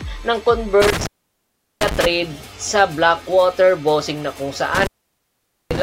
ng Converge trade sa Blackwater Bossing na kung saan